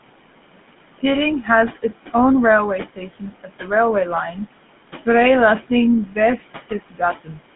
Piding has its own railway station at the railway line Freilassing-Berchtesgaden.